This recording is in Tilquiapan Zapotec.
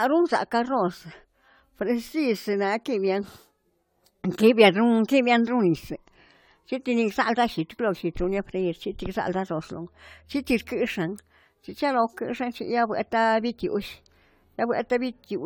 naruꞌu zaka rroz, presisə nakeꞌn bian kibiarun kibiarun nisə, llitinisaꞌldallit ch'pno llit chonen freir lliti zaldaꞌdozlon llitizkix̱an chincharon keꞌx̱e'n chiyaa wetaꞌ bitiꞌu'ush, la wetaꞌa bitiush